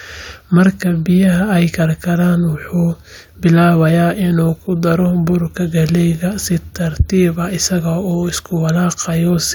Marka biyaha ay karkaan, wuxuu bilaabayaa inuu ku daro burka galeyda si tartiib ah isaga oo isku walaaqaya si